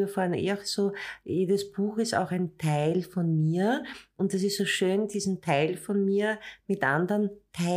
ja vorhin eh auch so, jedes Buch ist auch ein Teil von mir. Und es ist so schön, diesen Teil von mir mit anderen